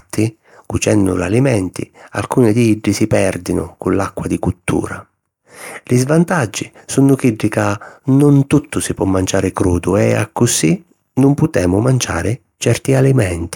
(infatti, cucennu l'alimenti, alcuni di iddi si pèrdinu cu l'acqua di cuttura); li svantaggi sunnu chiddi ca non tuttu si po manciari crudu e, accussì, nun putemu manciari certi alimenti.